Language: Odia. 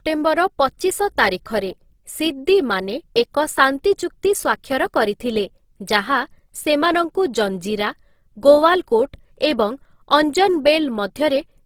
ସେପ୍ଟେମ୍ବର ପଚିଶ ତାରିଖରେ, ସିଦ୍ଦୀମାନେ ଏକ ଶାନ୍ତି ଚୁକ୍ତି ସ୍ୱାକ୍ଷର କରିଥିଲେ, ଯାହା ସେମାନଙ୍କୁ ଜଞ୍ଜିରା, ଗୋୱାଲ୍‌କୋଟ୍‌ ଏବଂ ଅଞ୍ଜନବେଲ୍ ମଧ୍ୟରେ